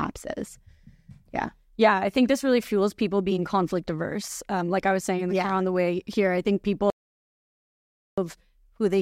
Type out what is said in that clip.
collapses. Yeah. Yeah, I think this really fuels people being conflict averse. Um, like I was saying in the yeah. car on the way here, I think people of who they